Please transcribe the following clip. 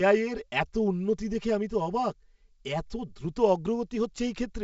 AI এর এত উন্নতি দেখে আমি তো অবাক! এত দ্রুত অগ্রগতি হচ্ছে এই ক্ষেত্রে!